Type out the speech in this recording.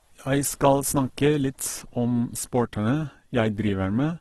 Jeg skal snakke litt om sportene jeg driver med.